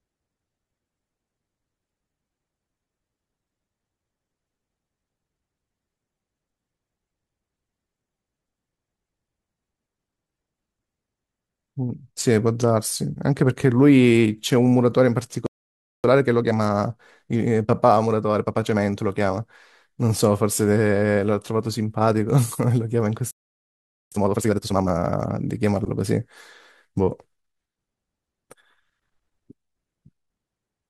Mm, Sì, può darsi. Anche perché lui c'è un muratore in particolare che lo chiama eh, papà muratore, papà Cemento lo chiama. Non so, forse eh, l'ho trovato simpatico, e lo chiama in questo modo, forse gli ha detto sua mamma di chiamarlo così. Boh.